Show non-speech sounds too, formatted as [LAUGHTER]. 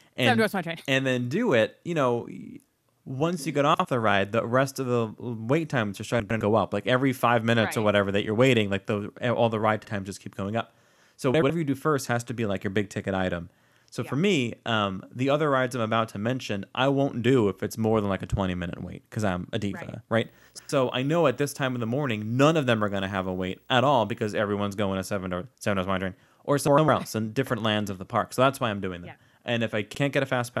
and, Seven Dwarfs Mine Train, and then do it, you know, once you get off the ride, the rest of the wait times just starting to go up. Like every five minutes right. or whatever that you're waiting, like the eh, all the ride times just keep going up. So whatever you do first has to be like your big ticket item. So yeah. for me, um, the other rides I'm about to mention, I won't do if it's more than like a 20 minute wait because I'm a diva, right. right? So I know at this time of the morning, none of them are going to have a wait at all because everyone's going to Seven Dwarfs, Seven Mine Train or somewhere else in different [LAUGHS] lands of the park. So that's why I'm doing them. Yeah. And if I can't get a fast pass